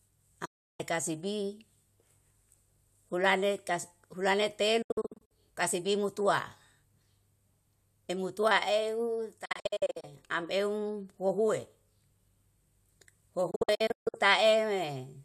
kasibi hulane kase telu kasibi mutua emutua ehu tae am euw wohue. Wohue ehu tae